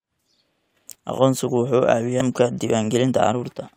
Aqoonsigu wuxuu caawiyaa nidaamka diiwaangelinta carruurta.